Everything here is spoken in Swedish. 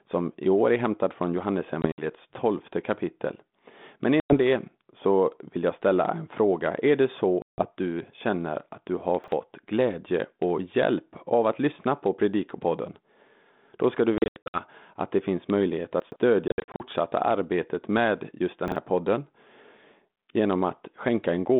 som i år är hämtad från Johannesevangeliets tolfte kapitel. Men det så vill jag ställa en fråga. Är det så att du känner att du har fått glädje och hjälp av att lyssna på Predikopodden? Då ska du veta att det finns möjlighet att stödja det fortsatta arbetet med just den här podden genom att skänka en